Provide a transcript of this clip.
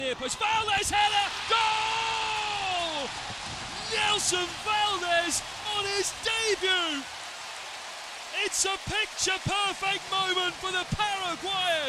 near post. Valdez header! Goal! Nelson Valdez on his debut! It's a picture perfect moment for the Paraguayan